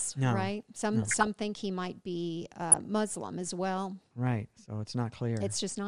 no, right? Some no. some think he might be uh, Muslim as well. Right. So it's not clear. It's just not